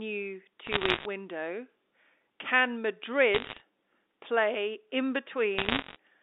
new two week window, can Madrid play in between